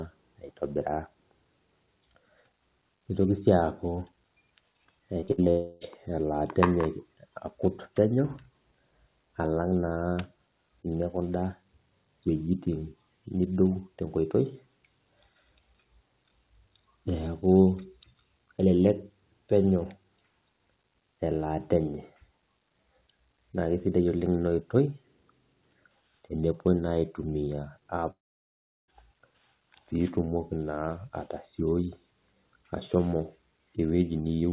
nitoki si aku kelelek elaata enye akut penyo alang na tenintashe neaku elelek penyo elaata enye na kesidai na pitumoki atasioi ashomo ewueji niyieu.